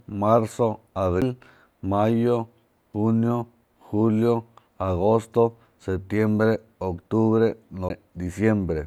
marzo, abril, mayo, junio, julio, agosto, septiembre, octubre, noviembre, diciembre.